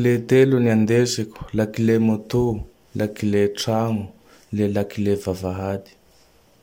telo ny andesiko: lakle môtô, laklé tragno, le laklé vavahady.